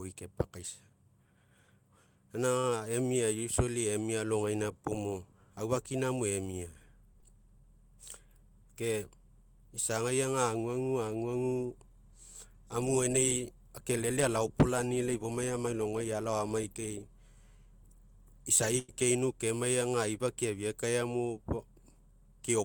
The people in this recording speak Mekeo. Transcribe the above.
kepakaisa. Gaina ga emia emia alogaina puo mo aufakina mo emia, ke isagai ga aguagu, aguagu, amu ginai, kelele alaopolani'i ifomai emai logoai aloamai kai, isai keinu kemai ga, aifa keafia mo